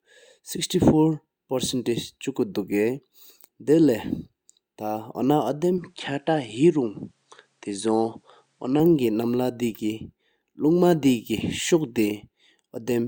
ཨ་དེ་ནམ་ལྷ་དེ་ཀེ་ཨོ་ནམ་གིན་ལོ་ཀན་དེ་ཁན་དུ་མེ་དེ་ཚེ་ན་ཤ་ཡིན།